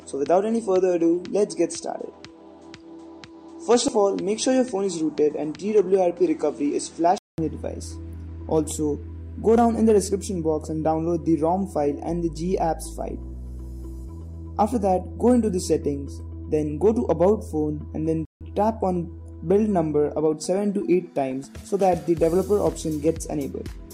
So without any further ado, let's get started. First of all, make sure your phone is rooted and TWRP recovery is flashed on your device. Also, go down in the description box and download the ROM file and the GApps file. After that, go into the settings, then go to about phone and then tap on build number about 7 to 8 times so that the developer option gets enabled.